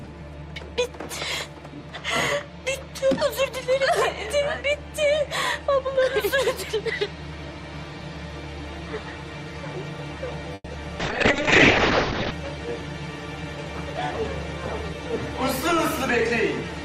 özür dilerim. Bitti, bitti. Abla özür dilerim. Mermileri bitti. Uslu uslu bekleyin.